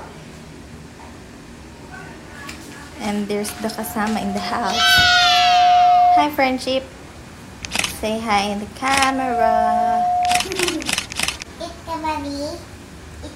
And there's the kasama in the house. Hi friendship! Say hi in the camera! It's the money.